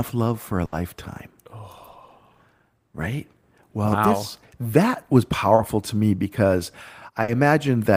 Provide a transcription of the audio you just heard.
Love for a Lifetime. Oh. Right? Well, wow. this that was powerful to me because I imagined that